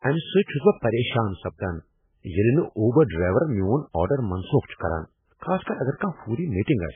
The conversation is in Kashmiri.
امہ سۭتۍ چھُس بہ پریشان سپدان ییٚلہ تہ اوبر ڈرایور میون آرڈر منسوخ چھ کران خاص کر اگر کانہہ فوری میٹنگ